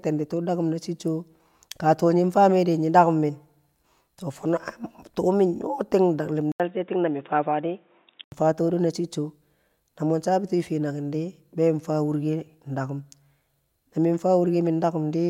Ka tuu nying fame di nyi dakumin limda she ting mi fame di mi taa toodo na cicco na mi taa toodo na cicco na min shaa buti atii nakin di na faa wurke ng di na faa wurke ng dakum namin di.